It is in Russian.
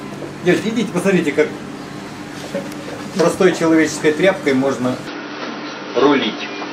Девочки, идите, посмотрите, как простой человеческой тряпкой можно рулить.